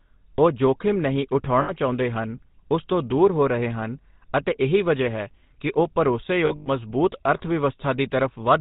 ਉਹ ਜੋਖਿਮ ਨਹੀਂ ਉਠਾਉਣਾ ਚਾਹੁੰਦੇ ਹਨ ਉਸ ਤੋਂ ਦੂਰ ਹੋ ਰਹੇ ਹਨ ਅਤੇ ਇਹੀ ਵਜ੍ਹਾ ਹੈ ਕਿ ਉਹ ਭਰੋਸੇਯੋਗ ਮਜ਼ਬੂਤ ਅਰਥਵਿਵਸਥਾ ਦੀ ਤਰਫ ਵਧ